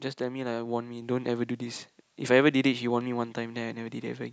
just tell me lah warn me don't ever do this if I ever did it he warn me one time then I never did it ever